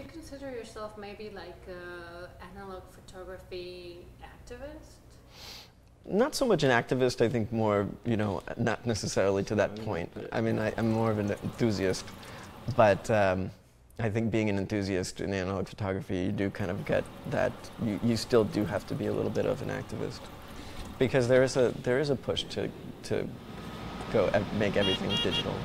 consider yourself maybe like an analog photography activist? Not so much an activist, I think more, you know, not necessarily to that point. I mean, I, am more of an enthusiast. But um, I think being an enthusiast in analog photography, you do kind of get that. You, you still do have to be a little bit of an activist, because there is a there is a push to to go make everything digital